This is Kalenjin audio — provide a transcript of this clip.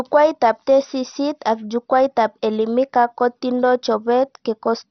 Jukwaitab tesisyit ak jukwaitab Elimika kotindo chobet kekostoi